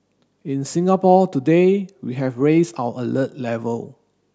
in Singapore today we have raised our alert level